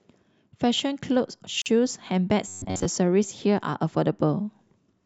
fashion clothes shoes handbags and accessories here are affordable